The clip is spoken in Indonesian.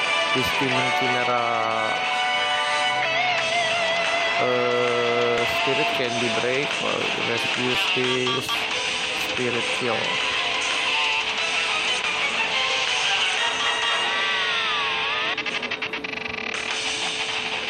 this spirit can be break or rescue this spirit fuel.